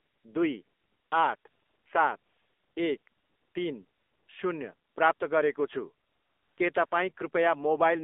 दुई आठ सात एक तिन शून्य प्राप्त गरेको छु, के तपाईँँ कृपया मोबाइल